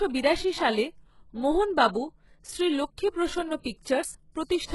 বিরাশি সালে মোহন বাবু শ্রী লক্ষ্মী প্রসন্ন পিকচার্স প্রতিষ্ঠা